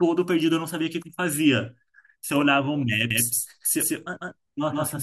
todo perdido, eu não sabia o que que eu fazia. Se eu olhava o Maps, se eu... ah, Nossa, a